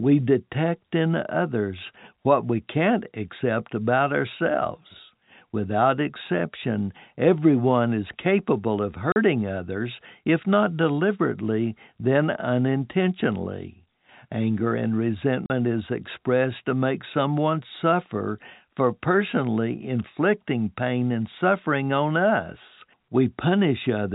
We detect in others what we can't accept about ourselves. Without exception, everyone is capable of hurting others, if not deliberately, then unintentionally. Anger and resentment is expressed to make someone suffer for personally inflicting pain and suffering on us. We punish others